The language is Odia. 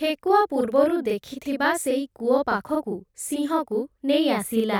ଠେକୁଆ ପୂର୍ବରୁ ଦେଖିଥିବା ସେଇ କୂଅ ପାଖକୁ, ସିଂହକୁ ନେଇ ଆସିଲା ।